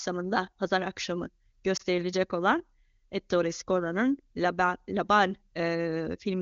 kapsamında pazar akşamı gösterilecek olan Ettore Scora'nın Laban, Laban e,